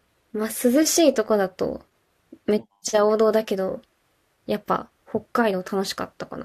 まあ、涼しいとこだとめっちゃ王道だけど、やっぱ北海道楽しかったか